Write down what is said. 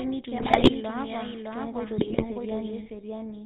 kenare nitumiae ilo apa tonkoitoi eseriani.